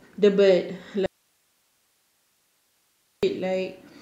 the bird like bit like